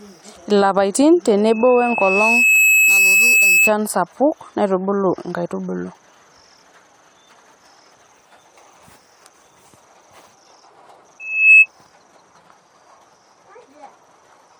Ilapaitin tenebo woenkolong nalotu enchan sapuk naitubulu inkaitubulu